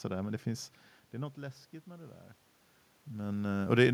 sådär. Men det finns, det är något läskigt med det där. Men, eh, och det, det,